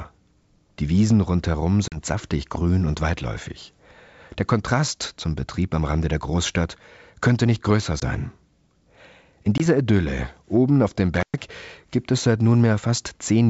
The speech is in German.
Die Wiesen rundherum sind saftig grün und weitläufig. Der Kontrast zum Betrieb am Rande der Großstadt könnte nicht größer sein. In dieser Idylle, oben auf dem gibt es seit nunmehr fast zehn